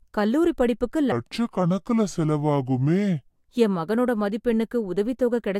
கல்லூரிப்படிப்புக்கு லட்சக்கணக்கில் செலவாகுமே... என் மகனோட மதிப்பெண்ணுக்கு உதவித் தொகை